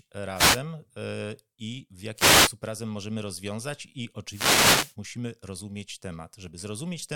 razem e, i w jaki sposób razem możemy rozwiązać. I oczywiście musimy rozumieć temat. Żeby zrozumieć